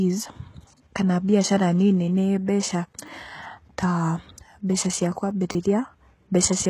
kana mbiacara nini nĩ mbeca ta mbeca cia kwambĩrĩria, mbeca cia